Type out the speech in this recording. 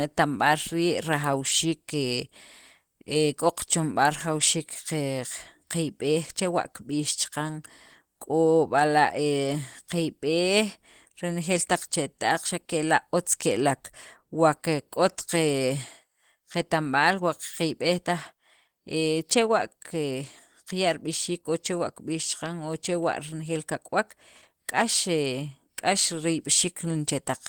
eta'mb'aal rii' rajawxiik he he k'o qachomb'aal jawxiik qe qiyb'ej chewa' kib'iix chaqan k'o b'la' he qiyb'ej renejeel taq chetaq, xa' kela' otz ke'lek wa qe k'ot qe qeta'mb'al wa qiyb'ej taj he chewa' ke qaya' rib'ixiik o chewa' kib'iix chaqan o chewa' renejeel kak'uwek, k'ax he k'ax riyb'ixiik jun cheta.